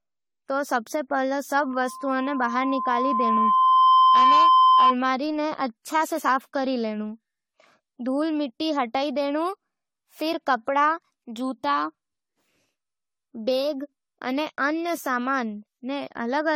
तो सबसे पहले सब वस्तुएँ बाहर निकाल देवो अने अलमारी ने अच्छे सै साफ करी लेनू धूल मिटी हटा नू। फेर कपड़ा, जूता, बैग अने अन्य समान ने अलग-अलग